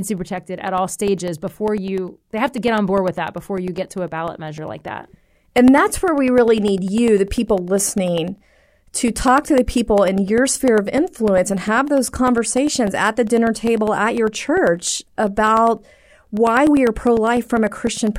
to be protected at all stages before you, they have to get on board with that before you get to a ballot measure like that. And that's where we really need you, the people listening to talk to the people in your sphere of influence and have those conversations at the dinner table at your church about why we are pro life from a Christian